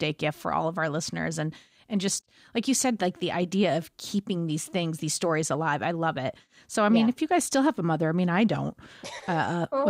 Day gift for all of our listeners and and just like you said like the idea of keeping these things these stories alive i love it so i mean yeah. if you guys still have a mother i mean i don't uh, oh.